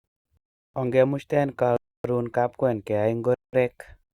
Ongemushten karun kapkwen keyai ngorek